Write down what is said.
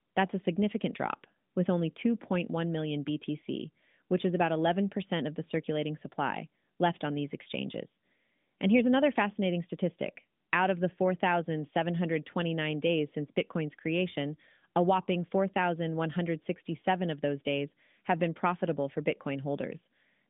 That's a significant drop, with only 2.1 million BTC, which is about 11% of the circulating supply, left on these exchanges. And here's another fascinating statistic. Out of the 4,729 days since Bitcoin's creation, a whopping 4,167 of those days have been profitable for Bitcoin holders.